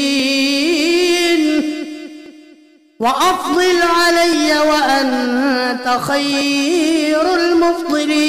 الرازقين وأفضل علي وأنت خير